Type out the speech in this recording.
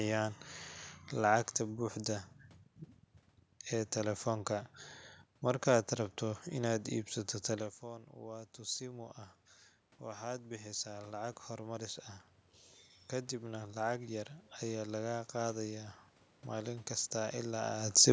bixiyaan lacagta buuxda ee telefoonka. Markaad rabto inaad iibsato taleefon Watu Simu ah, waxaad bixisaa lacag hormaris ah, kadibna lacag yar ayaa lagaa qaadaa maalin kasta ilaa aad si